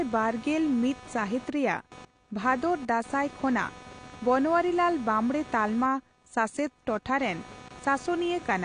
ᱵᱟᱨᱜᱮᱞ ᱢᱤᱛ ᱥᱟᱹᱦᱤᱛ ᱨᱮᱭᱟᱜ ᱵᱷᱟᱫᱚᱨᱼᱫᱟᱥᱟᱭ ᱠᱷᱚᱱᱟᱜ ᱵᱚᱱᱳᱣᱟᱨᱤᱞᱟᱞ ᱵᱟᱸᱵᱽᱲᱮ ᱛᱟᱞᱢᱟ ᱥᱟᱥᱮᱛ ᱴᱚᱴᱷᱟᱨᱮᱱ ᱥᱟᱥᱚᱱᱤᱭᱟ ᱠᱟᱱᱟᱭ